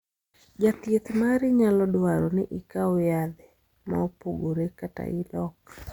Ja thieth mari nyalo dwaro ni ikaw yadhe ma opogore kata ilok